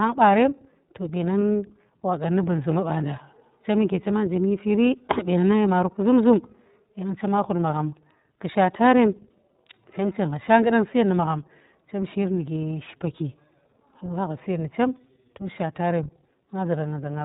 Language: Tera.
hang ba rem to benan wa qan nu bun zuma banda chem wa qan nu bun zuma banda chem nuge cama nje nu nufiri, bena na nje ye mari ku zumzum chema khut magham ku shata rem chem ching gha shanggudang siyen nu magham chem shi yir nuge shipa ki, chem kha gha siyen ndu chem to shata rem nga zuran nga za nga